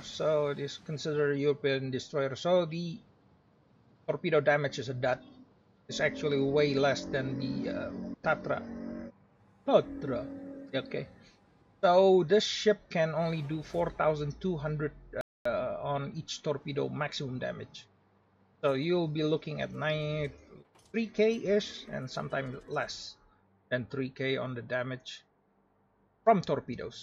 so it is considered a European destroyer. So the torpedo damage is a dot. It's actually way less than the uh, Tatra. Tatra. Okay. So this ship can only do 4,200 uh, on each torpedo maximum damage. So you'll be looking at nine 3k-ish and sometimes less than 3k on the damage from torpedoes.